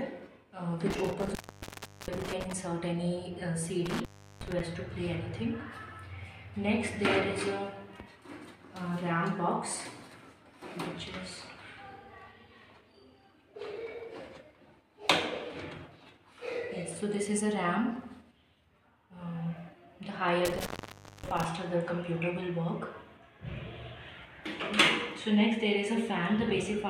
Uh, which insert any uh, CD as to play anything next there is a uh, RAM box which is So this is a RAM. Um, the higher faster the computer will work. So next there is a fan. The basic